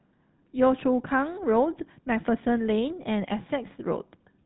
Yio Chu Kang Road MacPherson Lane and Essex Road